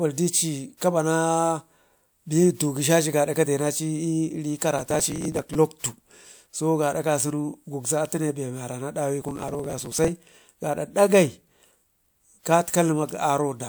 baddici kabana be lntu gheshaci gaada kadenaci iri karataci l'luktu atanebe miwara na dawe kun aroganai sosai gaada dakai kakta limak aroda